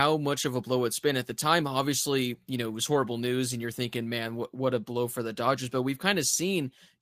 how much of a blow it's been. At the time, obviously, you know, it was horrible news, and you're thinking, man, what what a blow for the Dodgers. But we've kind of seen